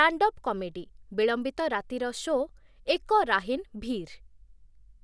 Stand up comedy, ବିଳମ୍ବିତ ରାତିର show 'ଏକ ରାହିନ୍ ଭିର୍' ।